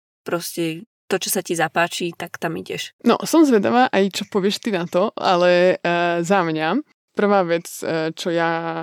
proste to, čo sa ti zapáči, tak tam ideš. No, som zvedavá aj, čo povieš ty na to, ale uh, za mňa Prvá vec, eh, čo ja